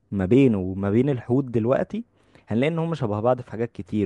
ما بينه وما بين الحوت دلوقتي هنلاقي ان هما شبه بعض في حاجات كتير